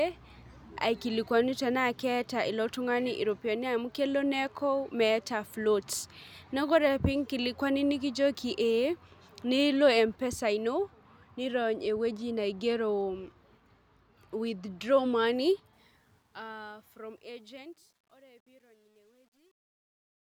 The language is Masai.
aikilikuanu tenaa keeta ilo tung'ani iropiyiani amu kelo neeku meeta float neku ore pinkilikuani nikijoki eeh nilo mpesa ino nirony ewueji naigero withdraw money uh from agent ore piirony inewueji